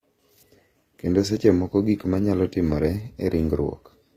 Kendo seche moko gik ma nyalo timore e ringruok.